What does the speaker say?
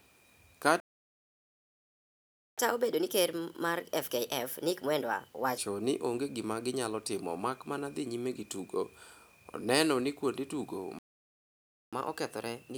Kata obedo ni ker mar FKF Nick Mwendwa wacho ni onge gima ginyalo timo mak mana dhi nyime gi tugo, oneno ni kuonde tugo ma okethore